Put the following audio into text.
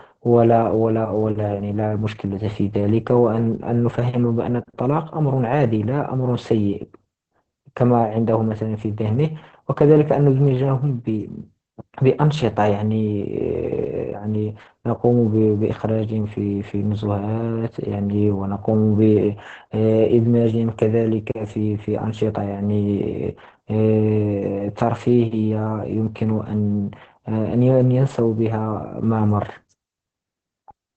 ولا ولا ولا يعني لا مشكلة في ذلك وأن أن نفهم بأن الطلاق أمر عادي لا أمر سيء كما عنده مثلا في ذهنه وكذلك أن ندمجهم ب- بأنشطة يعني آه، يعني نقوم ب- بإخراجهم في في نزهات يعني ونقوم بإدماجهم كذلك في في أنشطة يعني آه، ترفيهية يمكن أن آه، أن أن ينسوا بها ما مر